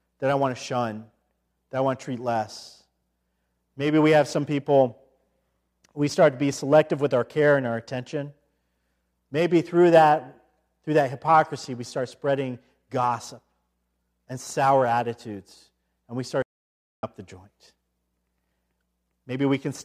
that I want to shun, that I want to treat less. Maybe we have some people, we start to be selective with our care and our attention. Maybe through that, through that hypocrisy, we start spreading gossip and sour attitudes, and we start up the joint. Maybe we can